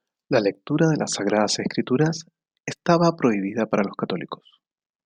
La lectura de las Sagradas Escrituras estaba prohibida para los católicos.